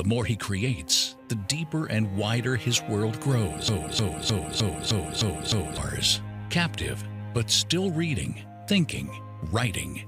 more he creates, the deeper and wider his world grows. bars, captive, but still reading, thinking, writing,